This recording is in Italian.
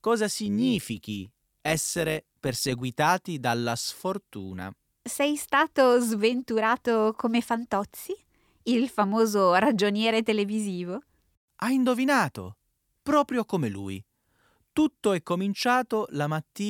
cosa significhi essere perseguitati dalla sfortuna. Sei stato sventurato come Fantozzi, il famoso ragioniere televisivo? Hai indovinato? proprio come lui. Tutto è cominciato la mattina